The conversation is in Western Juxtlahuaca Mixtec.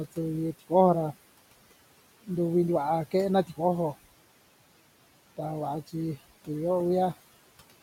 su yi tikojo ra, ntuvi tikuaa keena tikojo ta vaa chi yia yoo uiya,